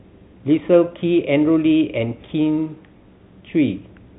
Leslie Kee Andrew Lee and Kin Chui